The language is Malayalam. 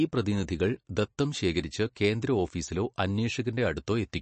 പ്രതിനിധികൾ ദത്തം ശേഖരിച്ച് കേന്ദ്രഓഫീസിലോ അന്വേഷകന്റെ അടുത്തോ എത്തിക്കുന്നു.